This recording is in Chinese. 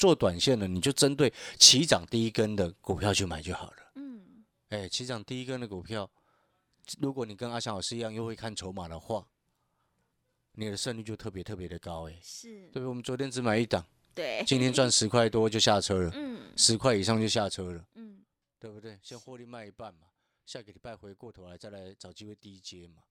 做短线的，你就针对起涨第一根的股票去买就好了。嗯，哎，起涨第一根的股票，如果你跟阿翔老师一样又会看筹码的话，你的胜率就特别特别的高。哎，是对。我们昨天只买一档，对，今天赚十块多就下车了。嗯，十块以上就下车了。嗯，对不对？先获利卖一半嘛，下个礼拜回过头来再来找机会低接嘛。